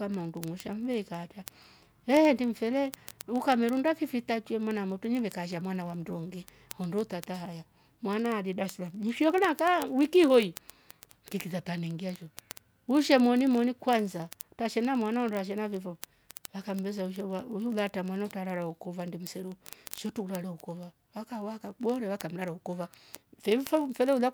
maundungsuha mvei kata hehe ti mfere ukamerunda fifi tachwe mwana motu nyenge kashazia mwana wam ndonge hundu tata haya mwana ale daslamu jifyo kona ka wiki weyu kikira taningia sho ushe moni moni kwanza utashena mwana undwa shena vivo lakam mbeza ushwavo ushulata mwana utarara raukova ndimseru shetu ulare lukolwa wakawaka bore wakamraro kova fimfeu mfela ulaku